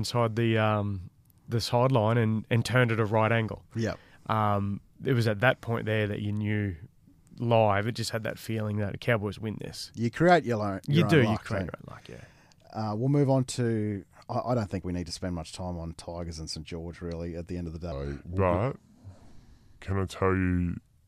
inside the um, the sideline and, and turned at a right angle. Yeah. Um, it was at that point there that you knew live. It just had that feeling that the Cowboys win this. You create your own. Your you own do. Luck, you create your own luck. Yeah. Uh, we'll move on to I, I don't think we need to spend much time on Tigers and St George really. At the end of the day, we'll but can I tell you,